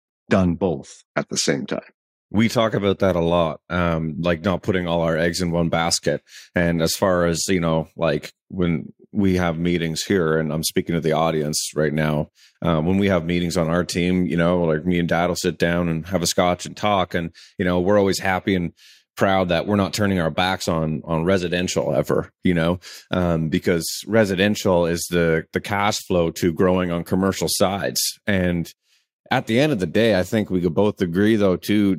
done both at the same time. We talk about that a lot, um, like not putting all our eggs in one basket. And as far as, you know, like when we have meetings here, and I'm speaking to the audience right now. Um, when we have meetings on our team, you know, like me and Dad will sit down and have a scotch and talk, and you know, we're always happy and proud that we're not turning our backs on on residential ever you know um, because residential is the the cash flow to growing on commercial sides and at the end of the day i think we could both agree though too